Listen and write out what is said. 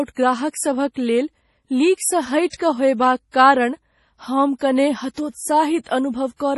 ग्राहकसभक लेल लीकसँ हटि कऽ होएबाक कारण हम कने हतोत्साहित अनुभव कऽ